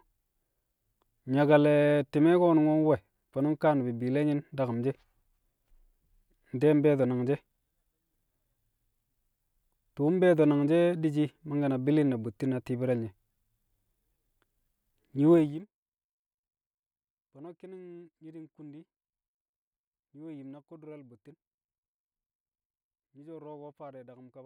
nyaka le̱ ti̱mẹ ko̱ we̱, fo̱no̱ nkaa ni̱bi̱ bi̱lẹyi̱n daku̱m shi̱. Nte̱e̱ mbe̱e̱to̱ nangshi̱ e̱? Tṵṵ mbe̱e̱to̱ nangshi̱ e̱ di̱shi̱ mangke̱ na bi̱li̱ng ne̱ bu̱tti̱n a ti̱i̱bi̱re̱l nye̱. Nyi̱ we̱ yim fo̱no̱ ki̱ni̱ng nyi̱ di̱ nkun di̱, nyi̱ yim na ku̱ddu̱re̱l bu̱tti̱n, nyi̱ so̱ du̱ro̱ faa dẹ daku̱m kaba,